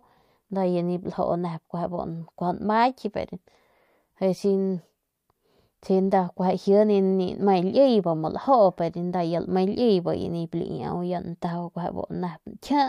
ya nip lju nmaik pe si nda nip lame liey lju pero ya nda lame liey ya nip ljuu nip liiau pik kuaju nkjie